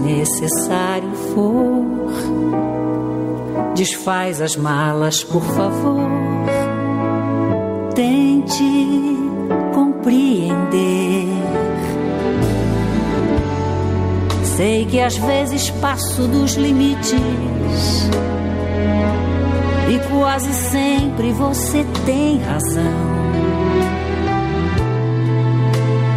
necessário for. Desfaz as malas, por favor. Tente que às vezes passo dos limites. E quase sempre você tem razão.